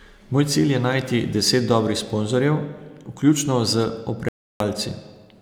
Moj cilj je najti deset dobrih sponzorjev, vključno z opremljevalci.